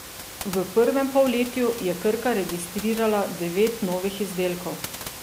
V prvem polletju je Krka registrirala devet novih izdelkov.